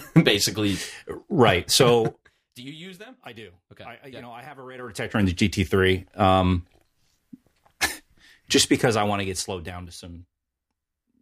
basically. Right. So do you use them? I do. Okay. I, yeah. You know, I have a radar detector in the GT3, um, just because I want to get slowed down to some